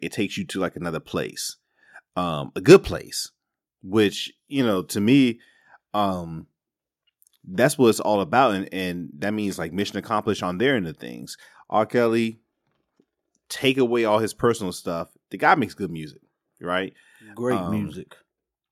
it takes you to like another place, um, a good place, which you know to me, um, that's what it's all about, and and that means like mission accomplished on their end of things. R. Kelly, take away all his personal stuff. The guy makes good music, right? Great um, music.